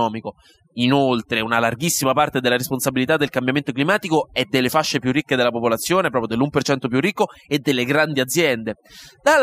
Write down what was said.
economico. Inoltre, una larghissima parte della responsabilità del cambiamento climatico è delle fasce più ricche della popolazione, proprio dell'1% più ricco e delle grandi aziende.